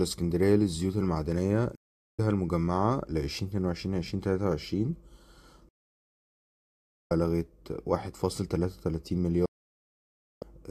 الإسكندرية للزيوت المعدنية المجمعة لعشرين اتنين وعشرين عشرين تلاتة وعشرين بلغت واحد فاصل تلاتة وتلاتين مليار